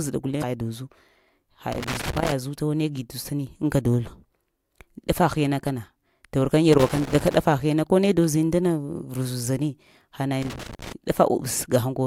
zəda guleŋ hai dozu hai dozu tapa yaɗ zutu negi doz tani aŋka dozlo, dafa hiyana kana tawar aŋ yarwa kəna daka dafa hiyana ko ne doziyiŋ təna vuruzaani ha nayiŋ dafa uɓəs gahaŋ